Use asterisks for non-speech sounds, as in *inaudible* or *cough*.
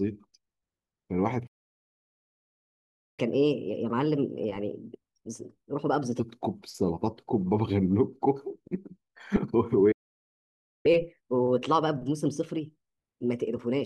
زيط فالواحد كان ايه يا معلم يعني ز- روحوا بقى بزيطتكم بسلطاتكم بمغلوبكم *laughs* وايه وطلعوا بقى بموسم صفري ما تقرفوناش